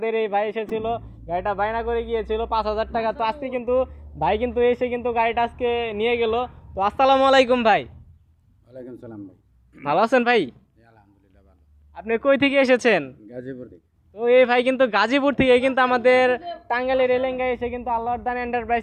এই ভাই এসেছিলো গাড়িটা বায়না করে গিয়েছিল পাঁচ হাজার টাকা তো আসতে কিন্তু ভাই কিন্তু এসে কিন্তু গাড়িটা আজকে নিয়ে গেল তো আসসালামু আলাইকুম ভাই ওয়ালাইকুম আসসালাম ভাই ভালো আছেন ভাই আপনি কই থেকে এসেছেন গাজীপুর থেকে তো এই ভাই কিন্তু গাজীপুর থেকে কিন্তু আমাদের টাঙ্গালের এলেঙ্গায় এসে কিন্তু আল্লাহর দান এন্টারপ্রাইজ